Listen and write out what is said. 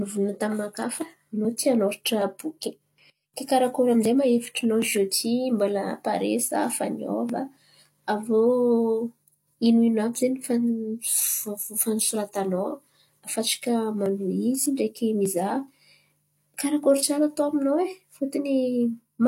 nivolan̈a taminakà fa anô tia anoratra boky. Ke karakory aminjay ma hevitry nô ziôty mbala pare sa fa niova? Avô ino ino àby zeny fa fa ny soratanô, fa antsika manohy izy ndreky mizaha, karakory tsara atô aminô e fôtiny